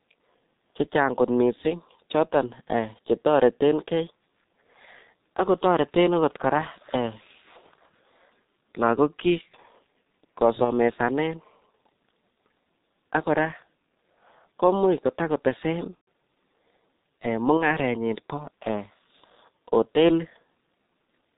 chechang kot mising choton chetaretengei okot koraa lagok chik kosomesanen akoraa komuch kotakotesen mungarenyin ba hoteli